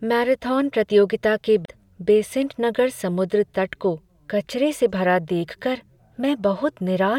marathon प्रतियोगिता के Besant Nagar समुद्र तट को कचरे से भरा देखकर मैं बहुत निराश